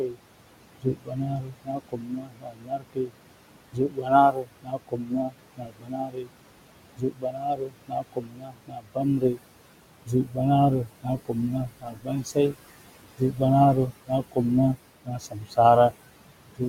zu' gbanaarə naa komna naa narkəl zu' gbanaarə naa komna naa gbanaarəl zu' gbanaarə naa komna naa bamrəl zu' gbanaarə naa komna naa gbansai zu' gbanaarə naa komna naa samsaara zu'